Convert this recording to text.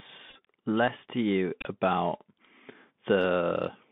was less to you about the